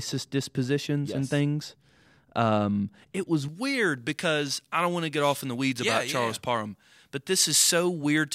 racist dispositions yes. and things. Um, it was weird because I don't want to get off in the weeds yeah, about yeah, Charles yeah. Parham, but this is so weird